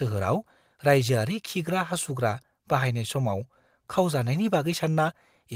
सोहोराव रायजोआरि खिग्रा-हासुग्रा बाहायनाय समाव खावजानायनि बागै सानना